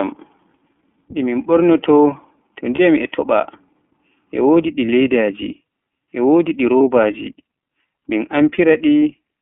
ɗi min ɓornooto to ndiyaam e toɓa, e wodi ɗi leydaji e wodi robaaji, mi amfiraaɗi